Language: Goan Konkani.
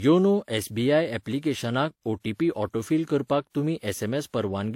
योनो एस.बी.आय ऍप्लिकेशनाक ओटीपी ऑटोफिल करपाक तुमी एसएमएस परवानगी